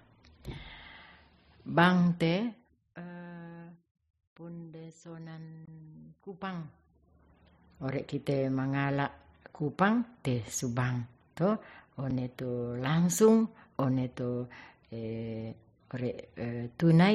Bang te pundesonan kupang ore' kite mangala kupang te subang, to one tu langsung, one tu tunai,